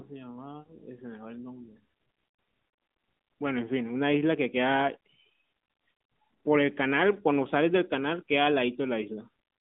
¿Cómo se llama? Eh, Se me va el nombre. Bueno, en fin, una isla que queda por el canal, cuando sales del canal, queda al ladito de la isla.